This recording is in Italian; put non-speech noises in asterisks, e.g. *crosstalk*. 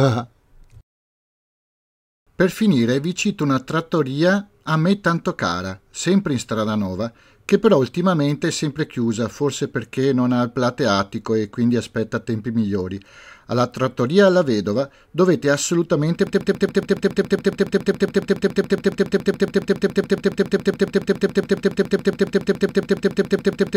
*laughs* Per finire vi cito una trattoria a me tanto cara, sempre in Strada nuova, che però ultimamente è sempre chiusa, forse perché non ha il plateatico e quindi aspetta tempi migliori. Alla trattoria alla vedova dovete assolutamente